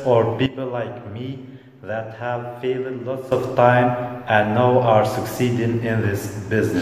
or people like me that have failed lots of time and now are succeeding in this business.